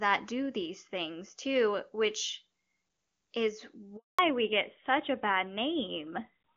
that do these things too, which is why we get such a bad name.